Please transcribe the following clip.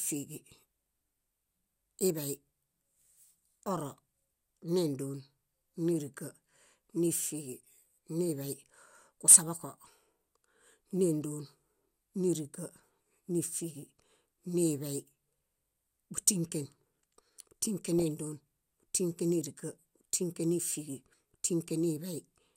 ífiġi, iḃey, oro, néndon, níriga, nífiġi, niiḃey, kuseḃoko, néndon, níriga, nífiġi, niiḃey, bútinken, bútinken néndon, bútinken níriga, bútinken nífiġi, bútinken niiḃey,